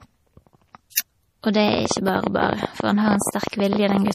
Og det er ikke bare bare, for han har en sterk vilje, den